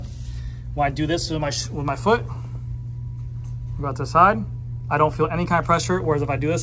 When I do this with my, with my foot, about this side, I don't feel any kind of pressure. Whereas if I do this